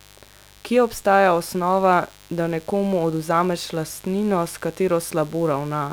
Kje obstaja osnova, da nekomu odvzameš lastnino, s katero slabo ravna?